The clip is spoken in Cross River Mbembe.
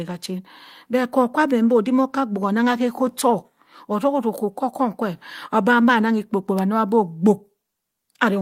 ka-agẹn but ku kwa aben bo odon oki abgubha onnang ka ako chow atzuko ozu ko ka ọhọhm kwa odanidi anna ekpo kpowa bi